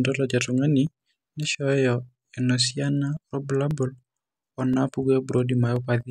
ontology etung'ani neishooyo enasiana oorbulabul onaapuku eBrody myopathy.